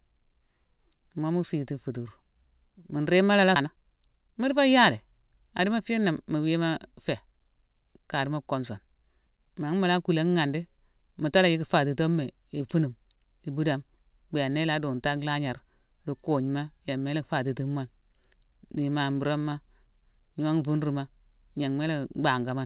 Mo mu siti futuru. Mu riima la saana, mu diffo yalayi, adimo fiina mo wima fé, ka di mu kunsune. Nangh nan mu la kulé ghandi, mu tala yick fatitoma ifunume; i budame bhééna i la duntu a lagnare di kugnema yéma i la fatitmo ni di mamburama: gnoome nfuruma, gnanghma i la bhanga mo